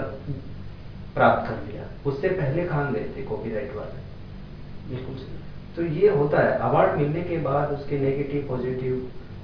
प्राप्त कर लिया उससे पहले खान गए थे कॉपीराइट वाले बिल्कुल तो ये होता है अवार्ड मिलने के बाद उसके नेगेटिव पॉजिटिव